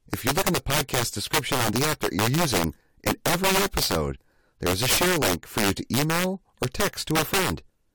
If you look in the podcast description on the app that you're using, in every episode, there is a share link for you to email or text to a friend.